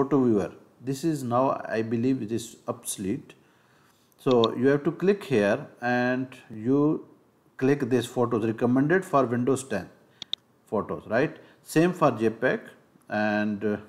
photo viewer this is now I believe it is obsolete so you have to click here and you click this photos recommended for Windows 10 photos right same for JPEG and uh,